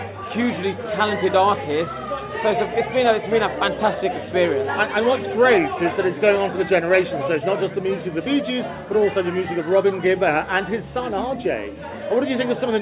hugely talented artists. So it's, a, it's been a, it's been a fantastic experience. And, and, what's great is that it's going on for the generation. So it's not just the music of the Bee Gees, but also the music of Robin Gibb and his son RJ. What did you think of some of the